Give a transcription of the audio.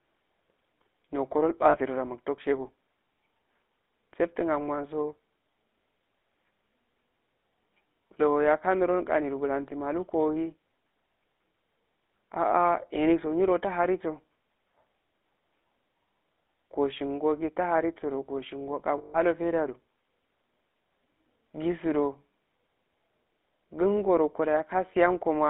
nongo do illpase de dow tulgodo multashego safttu ahgumanso bulo yaka ndodo ani aluqogi ah ah emigo niro taharu so goshigo ghi tahriso goshigogi taharigo an sahalufaidadoh jisu doh kun goro okasiyau goma